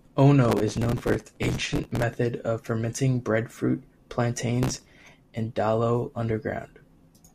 Ono is known for its ancient method of fermenting breadfruit, plantains, and dalo underground.